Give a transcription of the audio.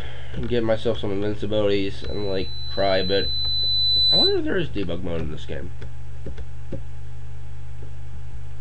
and get myself some invincibilities and like cry a bit? I wonder if there is debug mode in this game.